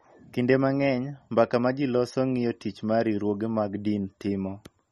Kinde mang�eny, mbaka ma ji loso ng�iyo tich ma riwruoge mag din timo .